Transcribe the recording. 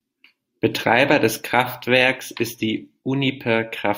Betreiber des Kraftwerks ist die Uniper